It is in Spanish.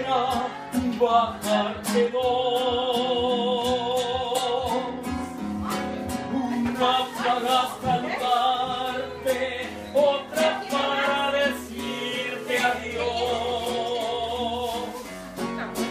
bajarte dos. Una para saludarte, otra para decirte adiós.